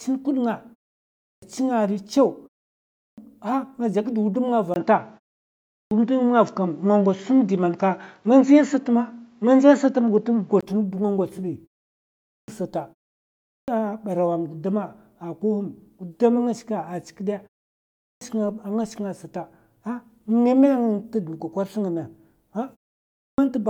chin kud nga chinga ri chaw nga jakd wudum nga va nta wudmam hi va nga ngwats sam di man ka ndzi ya sat ma nga ndzi ya sat ma nga ngwats bi sata. ta barawa ng gudam a koghum, gudamma nga shika, chikèdè nga shiknga sata, ah ng ngèmè ng tdab kokwar mè ha, gudama tba